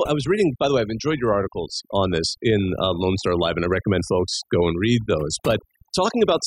I was reading. By the way, I've enjoyed your articles on this in uh, Lone Star Live, and I recommend folks go and read those. But talking about